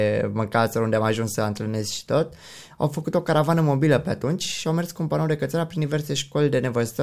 care mă calță unde am ajuns să antrenez și tot, au făcut o caravană mobilă pe atunci și au mers cu un panou de cățăra prin diverse școli de nevăzători